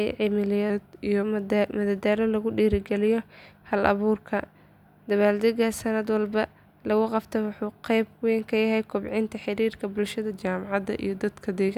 cilmiyeedyo iyo madallo lagu dhiirrigeliyo hal-abuurka. Dabbaaldeggaas sanad walba la qabto wuxuu qeyb ka yahay kobcinta xiriirka bulshada jaamacadda iyo dadka